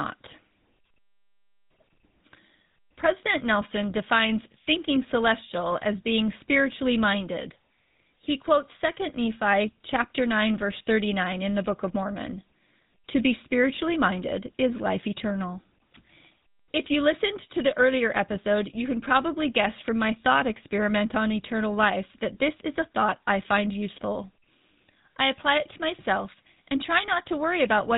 not. President Nelson defines thinking celestial as being spiritually minded he quotes 2 Nephi chapter 9 verse 39 in the Book of Mormon. To be spiritually minded is life eternal. If you listened to the earlier episode, you can probably guess from my thought experiment on eternal life that this is a thought I find useful. I apply it to myself and try not to worry about what